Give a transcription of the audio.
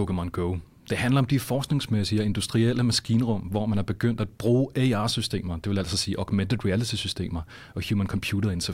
Pokémon Go. Det handler om de forskningsmæssige og industrielle maskinrum, hvor man er begyndt at bruge AR-systemer, det vil altså sige augmented reality-systemer og human computer